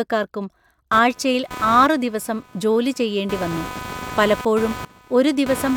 ആഴ്ചയിൽ ആറ് ദിവസം ജോലി ചെയ്യേണ്ടിവന്നു, പലപ്പോഴും ഒരു ദിവസം